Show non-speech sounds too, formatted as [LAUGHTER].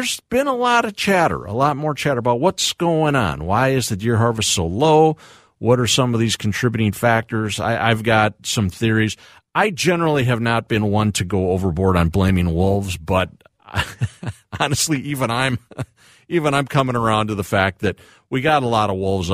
there's been a lot of chatter, a lot more chatter about what's going on. Why is the deer harvest so low? What are some of these contributing factors? I, I've got some theories. I generally have not been one to go overboard on blaming wolves, but [LAUGHS] [LAUGHS] honestly, even I'm, [LAUGHS] even I'm coming around to the fact that we got a lot of wolves